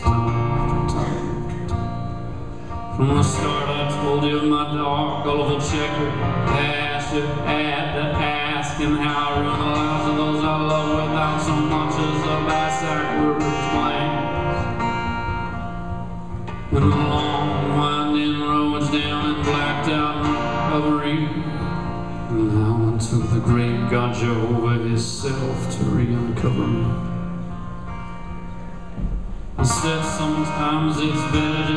time after time. From the start I told you my dog, Gulliver Checker, Ash, had to ask him how I run the lives of those I love without so much as a bass word explained. And the long winding roads down and blacked out recovery, and I went to the great God Jehovah yourself to re-uncover me. I said sometimes it's better